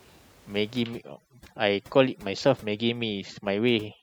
Maggie-mee I call it myself maggie-mee it's my way